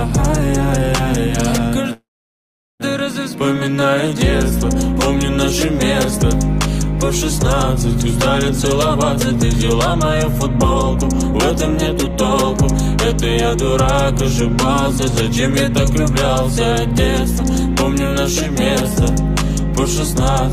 Каждый раз я детство Помню наше место по шестнадцать Устали целоваться, ты взяла мою футболку В этом нету толку, это я дурак, ошибался Зачем я так влюблялся от детства, помню наше место всего 16